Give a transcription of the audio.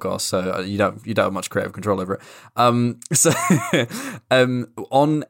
podcast, so uh, you don't you don't have much creative control over it. Um, so um, on